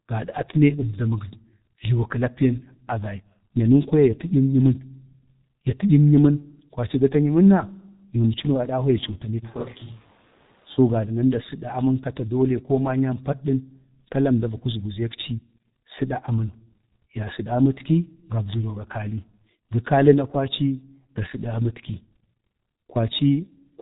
gada atə ne əbdamən tluwu kəlapiyan agai, nanəm kwaya ya tədyək nyəmən, ya tədyak nyəmən kwaci, gə ta nyəmən na nyəməmcəno, adahwye cutan ii i kwatki so gada nanə za sədən amar kata dole ko gadak manyamon padədən tala əmda va kuzguzekci sədan amən. ya sədən amətki gabdaro ga kali, gə kaləna kwaci ga sada amatki. kwaci